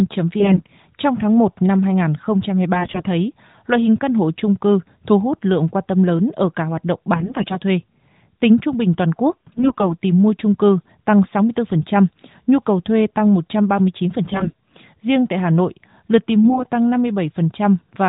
trong tháng 1 năm 2023 cho thấy loại hình căn hộ trung cư thu hút lượng quan tâm lớn ở cả hoạt động bán và cho thuê. Tính trung bình toàn quốc, nhu cầu tìm mua trung cư tăng 64%, nhu cầu thuê tăng 139%. Riêng tại Hà Nội, lượt tìm mua tăng 57% và